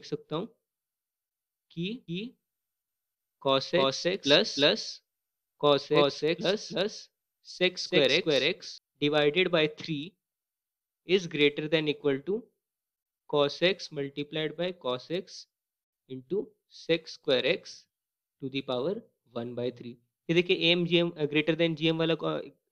सकता हूँ कि cos x plus cos x plus sec square x divided by three is greater than equal to cos x multiplied by cos x into sec square x to the power one 1 three ये देखिए M G M greater than G M वाला greater